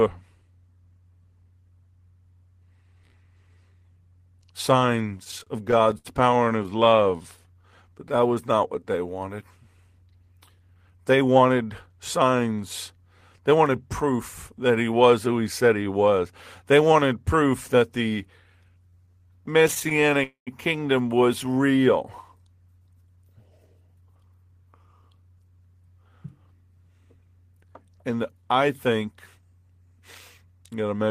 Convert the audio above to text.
Signs of God's power and his love, but that was not what they wanted. They wanted signs. They wanted proof that he was who he said he was. They wanted proof that the messianic kingdom was real and I think, got to measure